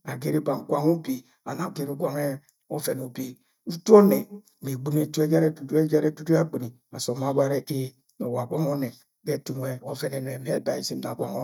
agere bang, gwang ubi and ma agere gwang ẹ ọvẹn ubi. Utu ọnnẹ me egb̵ino ẹtu ẹdudu ejara ẹdudu yẹ agb̵ini. Asọm ma agono arẹ ee! Nọ wa gwang ọnnẹ. Ga ẹfu nwe, ọvẹn mẹ ẹrẹ ẹba yẹ iz̵im na gwang